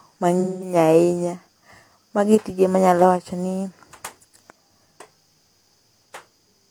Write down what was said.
mangeny ahinya, magoo e tije manyalo wachoni...